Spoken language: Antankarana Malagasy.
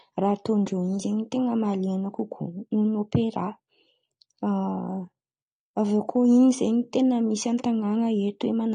raha ataon-drô in̈y zen̈y, ten̈a mahalian̈a kokoa hono ny ôperà. Aviô koa in̈y zen̈y ten̈a misy an-tan̈àna eto oe man̈ano